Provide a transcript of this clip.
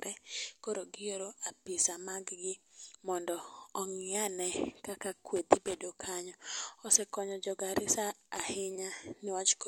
koro gioro apisa mag gi mondo ong'iyane kaka kwe dhi bedo kanyo. Osekonyo jo Garissa ahinya newach